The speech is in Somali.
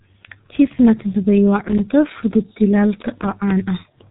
Chestnut dubay waa cunto fudud jiilaalka oo caan ah.